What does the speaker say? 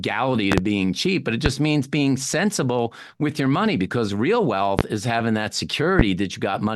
frugality to being cheap, but it just means being sensible with your money. Because real wealth is having that security that you got money